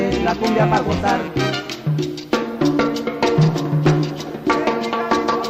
la cumbia para gozar.